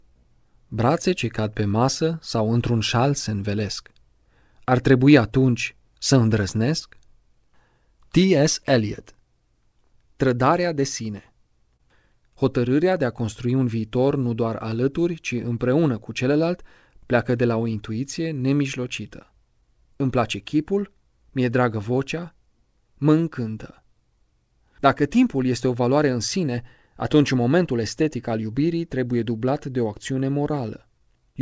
Brațe ce cad pe masă sau într-un șal se învelesc. Ar trebui atunci să îndrăznesc? T.S. Eliot Trădarea de sine Hotărârea de a construi un viitor nu doar alături, ci împreună cu celălalt, pleacă de la o intuiție nemijlocită. Îmi place chipul, mi-e dragă vocea, mă încântă. Dacă timpul este o valoare în sine, atunci momentul estetic al iubirii trebuie dublat de o acțiune morală.